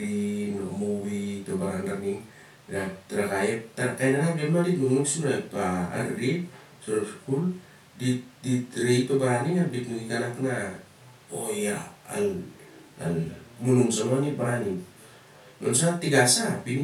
scrin o muvi, to barah lar ning. Dat rangai i ao kai nanat bel ma dit rarakai on ep sukul o lon ep arere. Dit re ito baran ning ap dit nuki kanak na, o iau munung sama on i ep baran ne. Monsa tinga sa ap ining